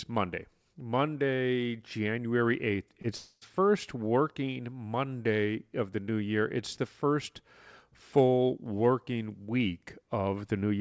Monday. Monday, January 8th. It's first working Monday of the new year. It's the first full working week of the new